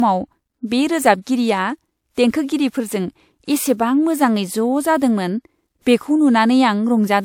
समाव बे रोजाबगिरिया देंखोगिरिफोरजों इसेबां मोजाङै ज' जादोंमोन, बेखौ नुनानै आं रंजादोंमोन।